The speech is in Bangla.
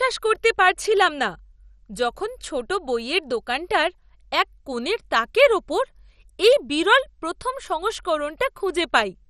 করতে পারছিলাম না যখন ছোট বইয়ের দোকানটার এক কোণের তাকের ওপর এই বিরল প্রথম সংস্করণটা খুঁজে পাই!